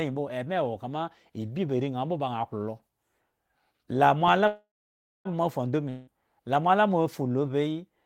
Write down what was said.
nyi mbo eme kama ibyi ba areaa mbo ba aa klo lo laa moala ba mo fo odan bmi laa moala mo fuulu vbeyi